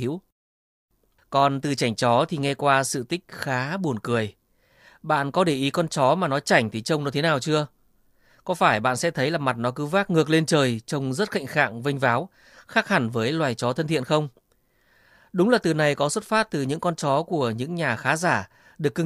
hữu. Còn từ chảnh chó thì nghe qua sự tích khá buồn cười. Bạn có để ý con chó mà nó chảnh thì trông nó thế nào chưa? Có phải bạn sẽ thấy là mặt nó cứ vác ngược lên trời, trông rất khệnh khạng, vênh váo, khác hẳn với loài chó thân thiện không? Đúng là từ này có xuất phát từ những con chó của những nhà khá giả, được cưng